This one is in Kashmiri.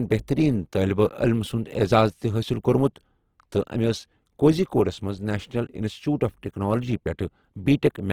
بہتٔریٖن طٲلبہِ عٔلمہٕ سُنٛد اعزاز تہِ حٲصِل کوٚرمُت تہٕ أمہِ ٲس کوزی کوڈس منٛز national institute of technology پیٚٹھٕ بی ٹیٚک